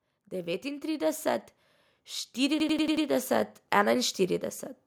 Devetintrideset, štirideset, enainštirideset.